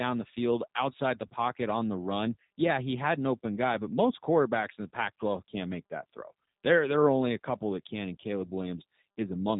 down the field, outside the pocket on the run. Yeah, he had an open guy, but most quarterbacks in the Pac 12 can't make that throw. There, there are only a couple that can, and Caleb Williams is among